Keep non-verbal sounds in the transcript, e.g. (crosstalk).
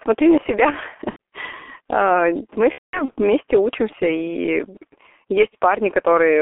посмотри на себя. (laughs) А, мы все вместе учимся, и есть парни, которые